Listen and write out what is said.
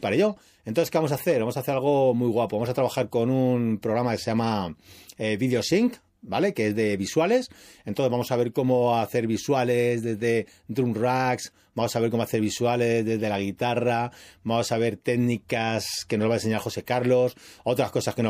yo. Entonces, ¿qué vamos a hacer? Vamos a hacer algo muy guapo. Vamos a trabajar con un programa que se llama eh, VideoSync, ¿vale? Que es de visuales. Entonces vamos a ver cómo hacer visuales desde drum racks, vamos a ver cómo hacer visuales desde la guitarra, vamos a ver técnicas que nos va a enseñar José Carlos, otras cosas que nos